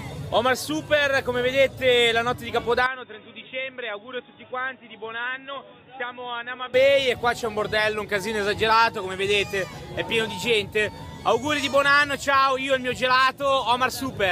Omar Super, come vedete la notte di Capodanno, 31 dicembre, auguri a tutti quanti di buon anno. Siamo a Nama Bay e qua c'è un bordello, un casino esagerato, come vedete è pieno di gente. Auguri di buon anno, ciao, io e il mio gelato, Omar Super,